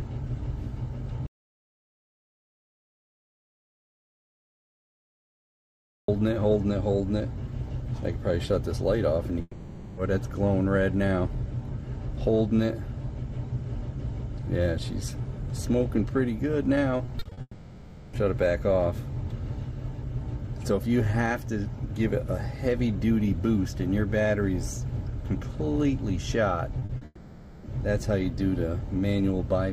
holding it, holding it, holding it. I could probably shut this light off and you boy, that's glowing red now. Holding it. Yeah, she's smoking pretty good now shut it back off so if you have to give it a heavy duty boost and your battery's completely shot that's how you do the manual